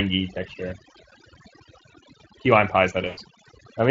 texture. Key lime pies, that is. Uh, maybe